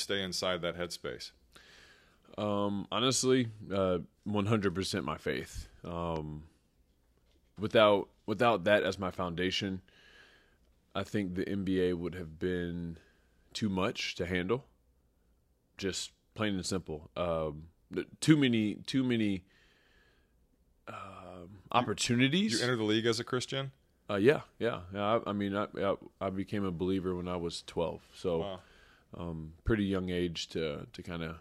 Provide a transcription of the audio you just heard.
stay inside that headspace? Um, honestly, uh, 100% my faith. Um, without without that as my foundation, I think the NBA would have been too much to handle. Just plain and simple. Um, too many too many um, opportunities. Did you enter the league as a Christian? Uh, yeah, yeah. yeah I, I mean, I, I, I became a believer when I was twelve. So. Wow um, pretty young age to to kind of